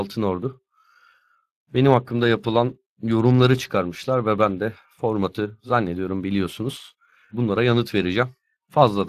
Altınordu. Benim hakkımda yapılan yorumları çıkarmışlar ve ben de formatı zannediyorum biliyorsunuz. Bunlara yanıt vereceğim. Fazla